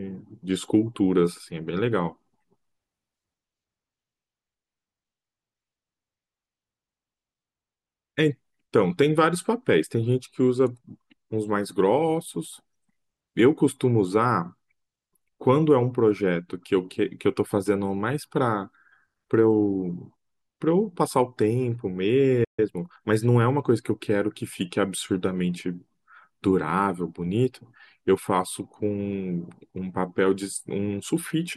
de esculturas, assim, é bem legal. É, Então, tem vários papéis. Tem gente que usa uns mais grossos. Eu costumo usar quando é um projeto que eu que, que eu tô fazendo mais para para eu para eu passar o tempo mesmo, mas não é uma coisa que eu quero que fique absurdamente durável, bonito, eu faço com um papel de um sulfite